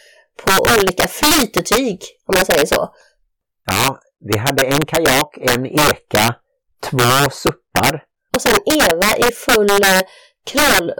på olika flytetyg, om man säger så. Ja, vi hade en kajak, en eka, två suppar. Och sen Eva i full eh,